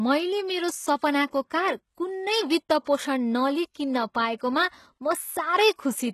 मैले मेरो सपनाको कार कुनै वित्तपोषण नलिइ किन्न पाएकोमा म साह्रै खुसी